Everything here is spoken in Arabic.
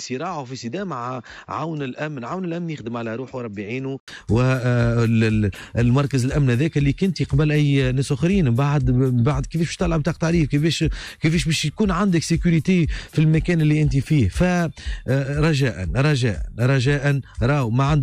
صراع وفي صدام مع عون الامن، عون الامن يخدم على روحه وربي يعينه والمركز آه، الامن هذاك اللي كنت قبل اي ناس اخرين بعد بعد كيفاش باش تلعب تقطع عليه كيفاش كيفاش باش يكون عندك سيكوريتي في المكان اللي انت فيه فرجاء آه، رجاء رجاء راو ما عنده